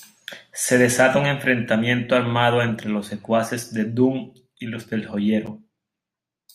Se desata un enfrentamiento armado entre los secuaces de Doom y los del Joyero.